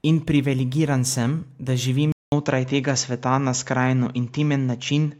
In privilegiran sem, da živim znotraj tega sveta na skrajno intimen način